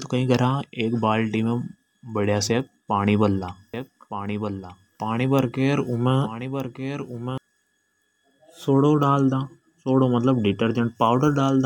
एक बाल्टी ला। उमे पाणी भर ला। फेर् सोडो डाल दा